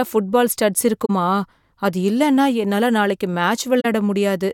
Football studs இருக்குமா? அது இல்லேனா என்னால நாளைக்கு மேட்ச் விளையாட முடியாது.